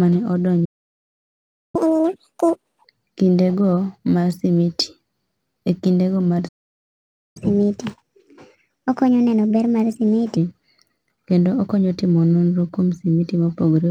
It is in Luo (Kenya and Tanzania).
mane odonjo e nyinyo e kindego mar simiti. Okonyo neno ber mar simiti kendo okonyo timo nonro kuom simiti mopogore